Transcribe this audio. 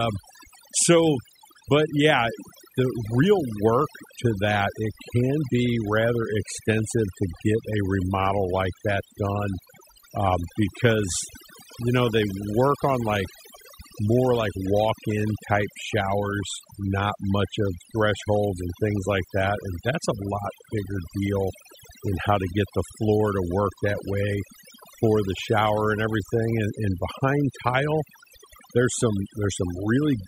um, so, but yeah, the real work to that it can be rather extensive to get a remodel like that done um, because you know they work on like more like walk-in type showers, not much of thresholds and things like that, and that's a lot bigger deal in how to get the floor to work that way for the shower and everything. And, and behind tile, there's some there's some really